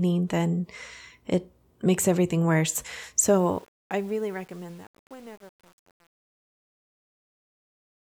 weaning, then it makes everything worse. So I really recommend that whenever possible, you wean gradually over